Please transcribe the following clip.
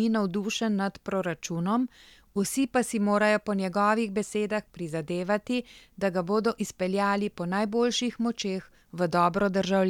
ni navdušen nad proračunom, vsi pa si morajo po njegovih besedah prizadevati, da ga bodo izpeljali po najboljših močeh v dobro